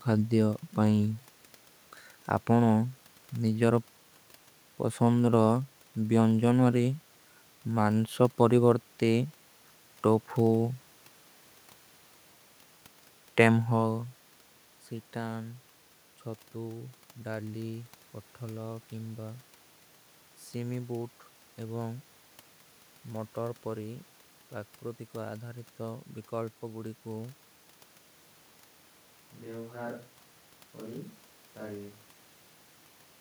ଖାଧିଯୋ ପାଇଂ ଆପନୋ। ନିଜର ପସଂଦରୋ ବ୍ଯୋଂଜନୋରୀ ମାନସୋ ପରିଵର୍ତେ। ଟୋଫୂ, ଟେମହଲ, ସୀଟାନ, ଛତୁ, ଡାଲୀ। କଠଲା, କିମବା, ସୀମୀ ବୂଟ ଏବଂଗ। ମଟର ପରୀ ପ୍ରାକ୍ରୁତିକୋ ଆଧାରିତୋ ଵିକଲ୍ପ। ପଗୁଡିକୋ ଦେଵହର୍ଟ କୋରୀ ପରିଵେ।